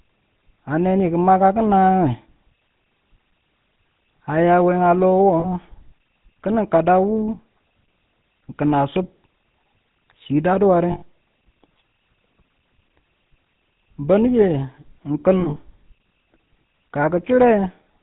ane ni ka maka kin nananguwe aya we a lo wu kini kadawu kina sub chidadu ware baninge n kin ka kichire